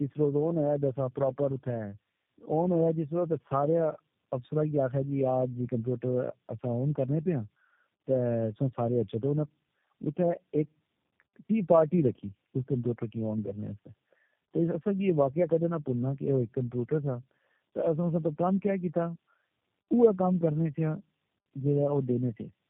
جس روز اون ہونا اسا پراپر اتھہ اون ہیا جس روز ،سارے افسرا کی آکھیا جی آج کمپیوٹر اس اون کرنے پے آ تہ تسا سارے اچھو تہ انا اتھہ اک تی پارٹی رکھی ،اس کمپیوٹر کی اون کرنے آستہ۔ تہ اسا کی او واقع کدہ نے پلنا کہ او اک کمپیوٹر سا تہ اسا اس اپر کم کہ کیتا اوئہ کم کرنے سیا جیڑا او دینے سے